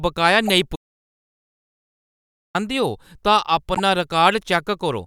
बकाया नेईं चांह्‌दे ओ तां अपना रिकार्ड चैक्क करो।